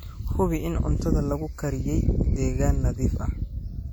Hubi in cuntada lagu kariyey deegaan nadiif ah.